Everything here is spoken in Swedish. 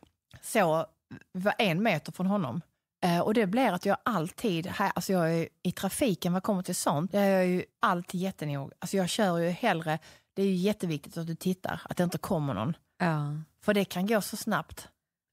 Så, var en meter från honom. Eh, och det blir att jag alltid, här, alltså jag är i trafiken vad kommer till sånt, där är jag ju alltid jättenoga. Alltså jag kör ju hellre, det är ju jätteviktigt att du tittar, att det inte kommer någon. Ja. För det kan gå så snabbt.